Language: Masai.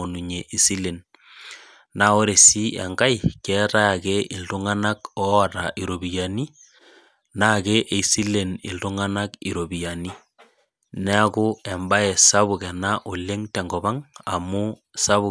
aomonunye isilen. Na ore si enkae, keetae ake iltung'anak oota iropiyiani, na kisilen iltung'anak iropiyiani. Neeku ebae sapuk ena oleng tenkop ang', amu sapuk